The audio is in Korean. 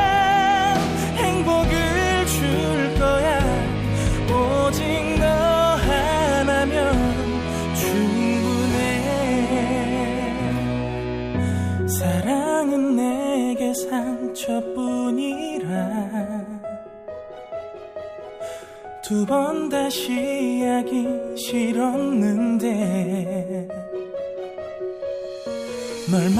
상처뿐이라 두 번 다시 하기 싫었는데 널